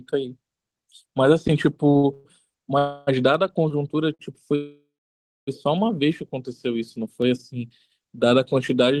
aí. Mas assim, tipo, mas dada a conjuntura, tipo, foi só uma vez que aconteceu isso, não foi assim, dada a quantidade